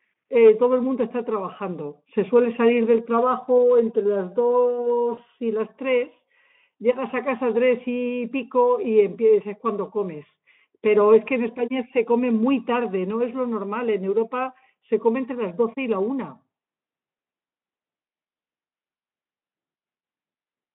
eh, todo el mundo está trabajando. Se suele salir del trabajo entre las 2 y las 3. llegas a casa 3 y pico y empiezas es cuando comes. Pero es que en España se come muy tarde, no es lo normal. En Europa se come entre las doce y la una,